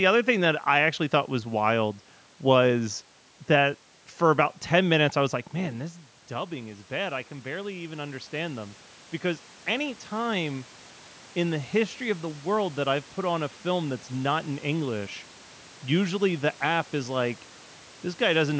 other thing that i actually thought was wild was that for about 10 minutes, I was like, man, this dubbing is bad. I can barely even understand them because any time in the history of the world that I've put on a film that's not in English, usually the app is like, this guy doesn't